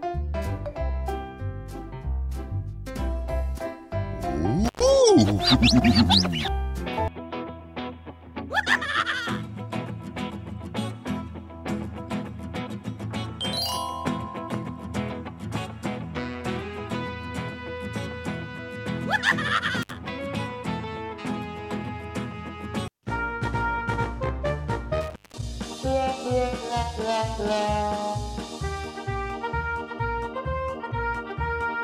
Ooh! Yeah.